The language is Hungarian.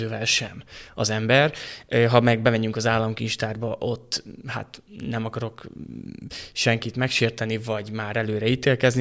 sem az ember. Ha meg bemenjünk az államkincstárba, ott hát nem akarok senkit megsérteni, vagy már előre ítélkezni,